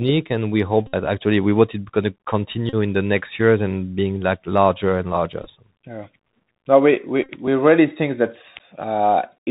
unique and we hope that actually we want it going to continue in the next years and being like larger and larger so. yeah no we, we we really think that uh,